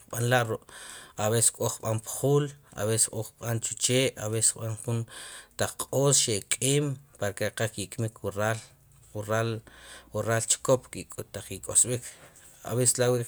kb'anla' aveces k'b'an pjuul aveces k'o kb'an chu che' a veces kb'an jun taq q'oos xe' k'im recha qal ke' kmik wu ral chkop wu kiq taq ke' k'osb'ik aveces tawi'